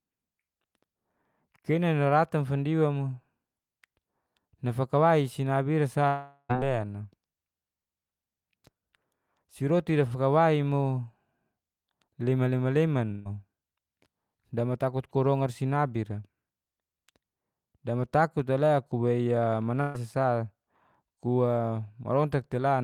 kena a naratan fandiwa mo nafakai sinabi ira sa minlean a, siroti dafakawai mo lema leman leman mo damatakut kurongar sinabi ra damatakut ale kuwei a mana sa sa ku a marontak tela